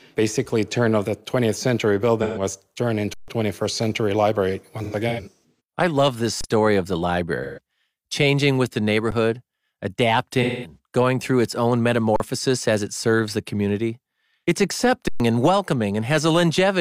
basically turn of the 20th century building was turned into 21st century library once again. I love this story of the library, changing with the neighborhood, adapting going through its own metamorphosis as it serves the community. It's accepting and welcoming and has a longevity